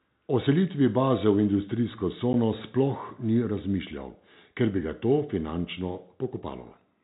O selitvi baze v industrijsko cono sploh ni razmišljal, ker bi ga to finančno pokopalo.